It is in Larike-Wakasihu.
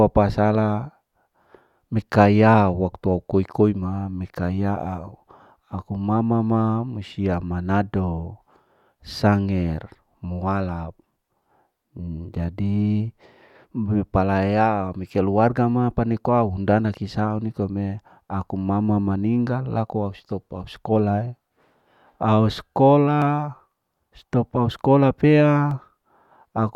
wapasala mikayaau waktu au koi koi ma, mikayaau aku mama musia manado sange mualaf jadi mipalaeyau ni keluarga ma niko au hundana kisau nikome aku mama maninggal laku au stop skolae, au skola stop au skola pea